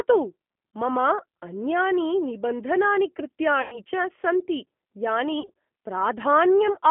मम अन्यानि निबन्धनानि कृत्याणि च सन्ति यानि प्राधान्यं